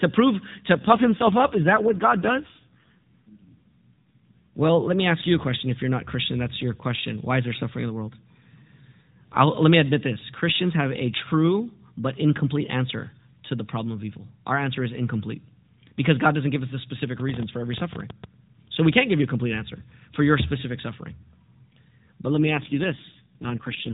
to prove, to puff himself up? Is that what God does? Well, let me ask you a question. If you're not Christian, that's your question. Why is there suffering in the world? I'll, let me admit this Christians have a true but incomplete answer to the problem of evil. Our answer is incomplete because God doesn't give us the specific reasons for every suffering. So we can't give you a complete answer for your specific suffering. But let me ask you this, non Christian